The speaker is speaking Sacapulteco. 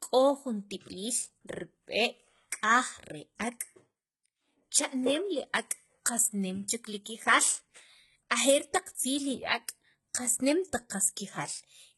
k'o jun tib'iliil rib'e', k'aj re ak' cha'neem li ak' qas nem chek li kijaal, ajeer taq tziij li ak' qast nemt rijaal